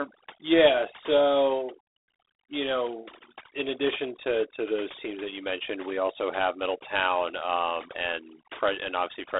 Yeah. So, you know, in addition to to those teams that you mentioned, we also have Middletown um, and Fred and obviously